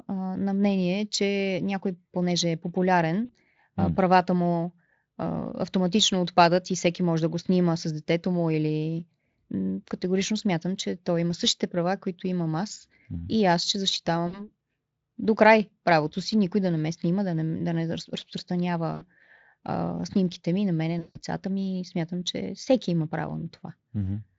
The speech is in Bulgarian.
на мнение, че някой, понеже е популярен, правата му автоматично отпадат и всеки може да го снима с детето му или категорично смятам, че той има същите права, които имам аз и аз ще защитавам до край правото си, никой да не ме снима, да не, да не разпространява а, снимките ми на мене, децата ми. Смятам, че всеки има право на това. Mm-hmm.